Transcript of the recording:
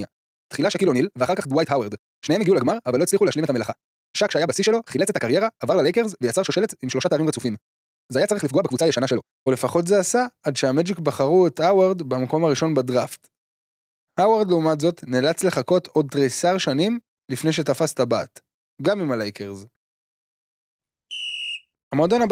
תחילה שקיל אוניל ואחר כך דווייט האוורד. שניהם הגיעו לגמר, אבל לא הצליחו להשלים את המלאכה. שק שהיה בשיא שלו, חילץ את הקריירה, עבר ללייקרס ויצר שושלת עם שלושה תארים רצופים. זה היה צריך לפגוע בקבוצה הישנה שלו, או לפחות זה עשה עד שהמג'יק בחרו את האווארד במקום הראשון בדראפט. האווארד לעומת זאת נאלץ לחכות עוד תריסר שנים לפני שתפס טבעת, גם עם הלייקרס. המועדון הבא